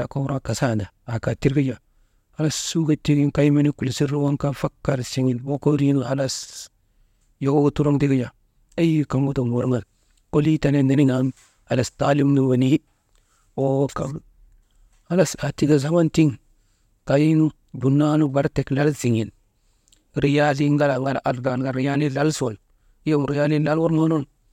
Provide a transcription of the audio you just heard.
komborŋaka kasandaa, aa kaa tirka jaa, halas wegit tiigin kay menii kulisir nu kaa fakar siŋen wokorinu joko wutuloŋ tika jaa eyi kaŋ gu dum wurŋan kolii tenee neneŋan halas talim nun weneyi, woo kaŋ halas kaŋ aatika zaman tiŋ kaynu dumnanu barik tek lal siŋen riyalii ŋalaa, ŋalaa alka, alka lal sun yom riyalii lal worŋoo nun